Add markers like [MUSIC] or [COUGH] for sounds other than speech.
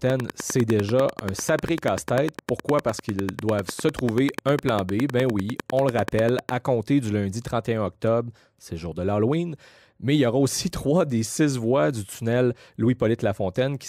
c'est déjà un sapré casse-tête. Pourquoi? Parce qu'ils doivent se trouver un plan B. Ben oui, on le rappelle, à compter du lundi 31 octobre, c'est jour de l'Halloween, mais il y aura aussi [LAUGHS] trois des six voies du tunnel Louis-Polyte Lafontaine qui